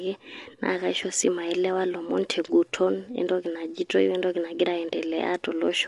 Na kaaisho si maielewa lomon teguton, entoki najitoi entoki nagira aiendelea tolosho,